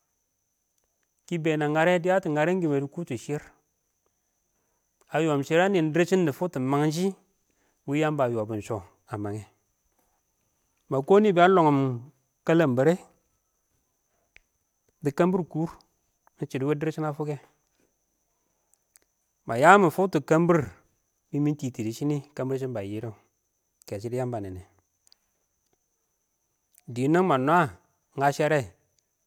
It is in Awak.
Kɪ bən a ngare dɪ yatɔ ngaren kɪmɛ dɪ kuutu shɪrr, a yoom shɪrr a nɪɪn dɪrr shɪn dɪ fʊktʊ məngshɪ wɪ yəmbə yɔkɪn shɔɔ, a məngyɛ, ɪng mə nɪ bɛn ə longɪm kəlambare, dɪ kɛmbɪr kʊrr, ɪng shɪdɔ kəmbɪrsɪn bə yɪdɔɔ, ɪng kɛ sɪdɪ ɪng yəmbə ə nɛnɛ dɪnɛng mə nwə ɪng nyəshɛrɛ,